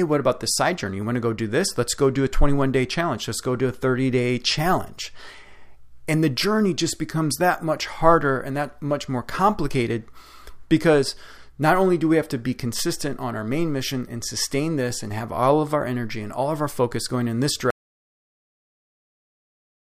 what about this side journey? You want to go do this? Let's go do a 21 day challenge. Let's go do a 30 day challenge. And the journey just becomes that much harder and that much more complicated because not only do we have to be consistent on our main mission and sustain this and have all of our energy and all of our focus going in this